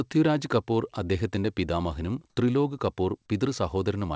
പൃഥ്വിരാജ് കപൂർ അദ്ദേഹത്തിന്റെ പിതാമഹനും ത്രിലോക് കപൂർ പിതൃസഹോദരനുമായിരുന്നു.